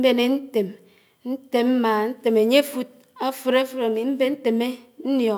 mbéné ñtém, ñtém mmáá, ñtém ányé áfúd, àfúd áfúd ámi mbén ñtém ñniók,